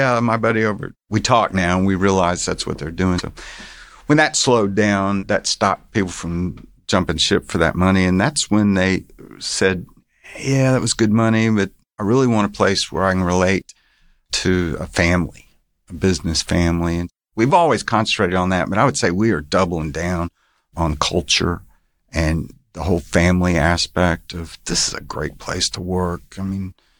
yeah, my buddy over. We talk now and we realize that's what they're doing. So when that slowed down, that stopped people from jumping ship for that money. And that's when they said, Yeah, that was good money, but I really want a place where I can relate to a family business family. And we've always concentrated on that, but I would say we are doubling down on culture and the whole family aspect of this is a great place to work. I mean,